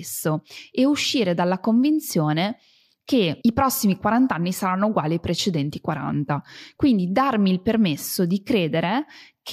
questo e uscire dalla convinzione che i prossimi 40 anni saranno uguali ai precedenti 40. Quindi darmi il permesso di credere